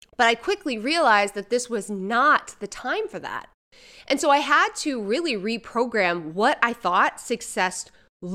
But I quickly realized that this was not the time for that. And so I had to really reprogram what I thought success